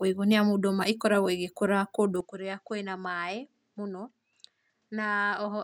kũigũ nĩ amũ ndũma ĩkoragwo ĩgĩkũra kũndũ kũrĩa kwĩna maĩ mũno, na oho